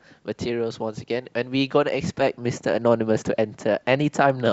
materials once again and we gonna expect Mister Anonymous to enter anytime now